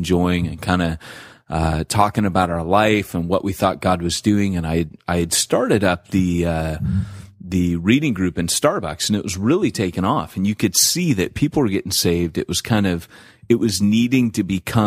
enjoying and kind of, uh, talking about our life and what we thought God was doing. And I, I had started up the, uh, the reading group in Starbucks and it was really taken off and you could see that people were getting saved. It was kind of, it was needing to become